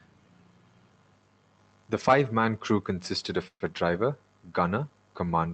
The five-man crew consisted of a driver, gunner, commander